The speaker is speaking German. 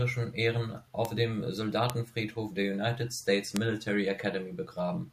Ehren auf dem Soldatenfriedhof der United States Military Academy begraben.